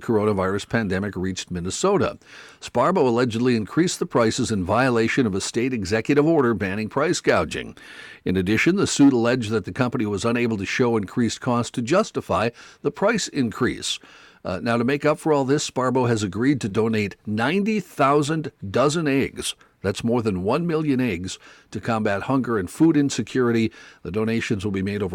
coronavirus pandemic reached Minnesota. Sparboe allegedly increased the prices in violation of a state executive order banning price gouging. In addition, the suit alleged that the company was unable to show increased costs to justify the price increase. Uh, now, to make up for all this, Sparboe has agreed to donate 90,000 dozen eggs that's more than 1 million eggs to combat hunger and food insecurity. The donations will be made over